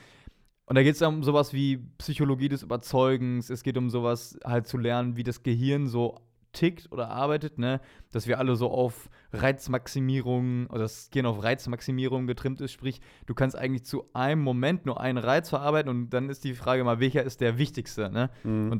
Und da geht es um sowas wie Psychologie des Überzeugens, es geht um sowas halt zu lernen, wie das Gehirn so tickt oder arbeitet, ne? Dass wir alle so auf Reizmaximierung oder das Gehirn auf Reizmaximierung getrimmt ist, sprich, du kannst eigentlich zu einem Moment nur einen Reiz verarbeiten und dann ist die Frage mal, welcher ist der wichtigste, ne? Mhm. Und